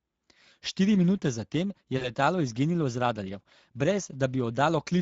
Štiri minute zatem je letalo izginilo z radarjev, brez, da bi oddalo